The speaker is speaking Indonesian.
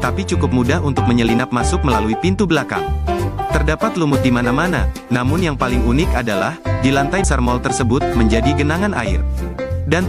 tapi cukup mudah untuk menyelinap masuk melalui pintu belakang. Terdapat lumut di mana-mana, namun yang paling unik adalah, di lantai dasar mall tersebut, menjadi genangan air dan